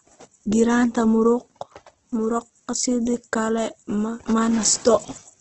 giraanta muruqa sidoo kale ma nasato.